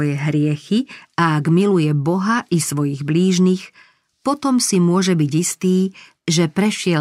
hriechy a ak miluje Boha i svojich blížnych, potom si môže byť istý, že prešiel